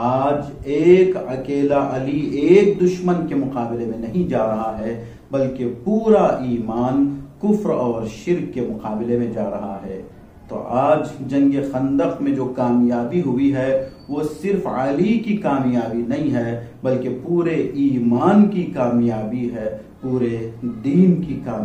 आज एक अकेला अली एक दुश्मन के मुकाबले में नहीं जा रहा है बल्कि पूरा ईमान कुफ्र और शिर्क के मुकाबले में जा रहा है तो आज जंग खंदक में जो कामयाबी हुई है वो सिर्फ अली की कामयाबी नहीं है बल्कि पूरे ईमान की कामयाबी है पूरे दीन की